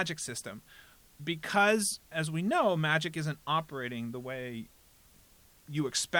magic system. Because, as we know, magic isn't operating the way you expected